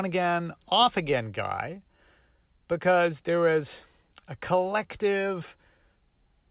again, off again guy because there was a collective